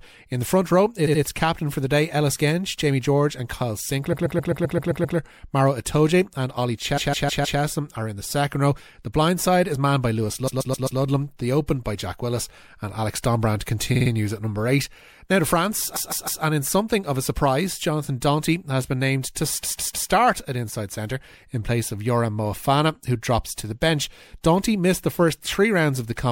In the front row, it's captain for the day Ellis Genge, Jamie George, and Kyle Sinckler. Maro Itoje and Ollie Chessum are in the second row. The blind side is manned by Lewis Ludlam, the open by Jack Willis, and Alex Dombrandt continues at number 8. Now to France, and in something of a surprise, Jonathan Danty has been named to start at inside centre in place of Yoram Moefana, who drops to the bench. Danty missed the first three rounds of the